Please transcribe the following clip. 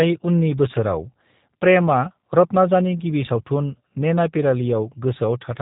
उन्नि बोसोराव, प्रेमआ रत्नाजानि गिबि सावथुन, नेनापिरालीआव गोसोआव थाथाव